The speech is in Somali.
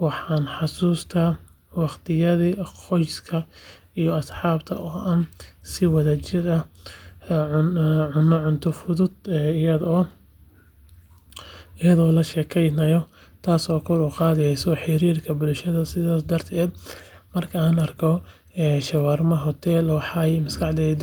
waxaan xasuustaa wakhtiyada qoyska iyo asxaabta oo aan si wadajir ah u cunno cunto fudud iyadoo la sheekaysanayo taasoo kor u qaadaysa xiriirka bulshada sidaas darteed marka aan arko shawarma hoteel waxay maskaxdayda